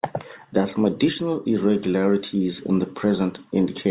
There are some additional irregularities in the present indicative,